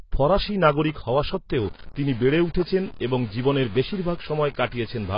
ফরাসী নাগরিক হওয়া সত্ত্বেও তিনি বেড়ে উঠেছেন এবং জীবনের বেশিরভাগ সময় কাটিয়েছেন